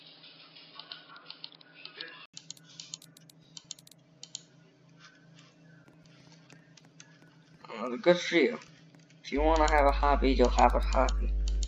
good for you. If you want to have a hobby, you'll have a hobby.